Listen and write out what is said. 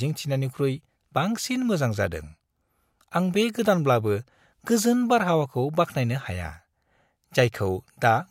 थिनायनिख्रुइ बांसिन मोजां जादों; आं बे गोदानब्लाबो गोजोन बारहावाखौ बाख्नायनो हाया, जायखौ दा